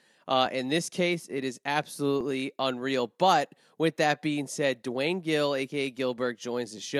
Uh, in this case, it is absolutely unreal. But with that being said, Dwayne Gill, aka Gilberg, joins the